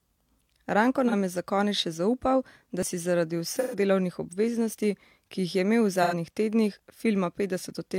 Ranko nam je za konec še zaupal, da si zaradi vseh delovnih obveznosti, ki jih je imel v zadnjih tednih, filma Petdeset